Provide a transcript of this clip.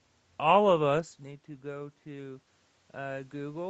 all of us need to go to uh, Google